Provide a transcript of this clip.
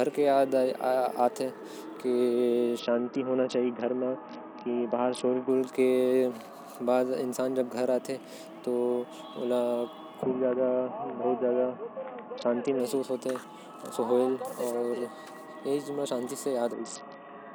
के लिए अच्छा होथे।